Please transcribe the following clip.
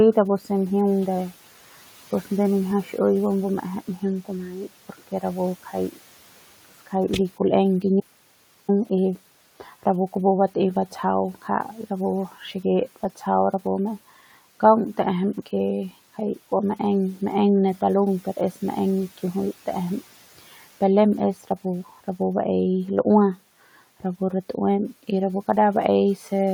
rapu se mjiung de pus de niñja xi'iui pumbu ma'ejeiñ mjiung kumai por ke rapu ngjai pus ngjai li kul'eng kiñu'u njiung y rapu kupu batei batsjau ngja rapu xikit batsjau rapu kaung ta'ejem ke ngjai kua maem maeng ne talung per es maeng nikiujul ta'ejem per lem es rapu rapu baei lu'ua rapu re tu'uem y rapu kara baei se